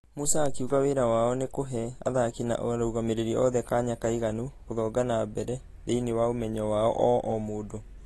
Musa akĩuga wĩra wao nĩ kũhe athaki na arũgamĩrĩri othe kanya kaiganu gũthonga mbere na ....thĩinĩ wa ũmenyo wao ũũ mũndũ.